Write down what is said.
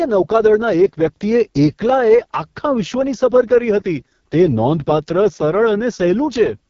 નૌકાદળના એક વ્યક્તિએ એકલાએ આખા વિશ્વની સફર કરી હતી. તે નોંધપાત્ર, સરળ અને સહેલું છે!